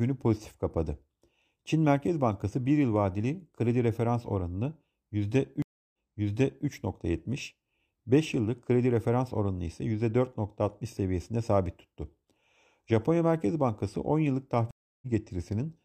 günü pozitif kapadı. Çin Merkez Bankası 1 yıl vadeli kredi referans oranını %3.70, 5 yıllık kredi referans oranını ise %4.60 seviyesinde sabit tuttu. Japonya Merkez Bankası 10 yıllık tahvil getirisinin